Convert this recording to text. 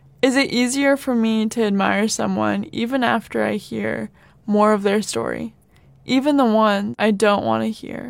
Is it easier for me to admire someone even after I hear more of their story, even the one I don't want to hear?